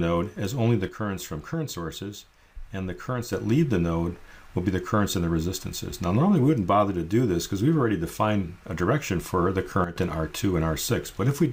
node as only the currents from current sources and the currents that leave the node will be the currents and the resistances. Now normally we wouldn't bother to do this because we've already defined a direction for the current in R2 and R6. But if we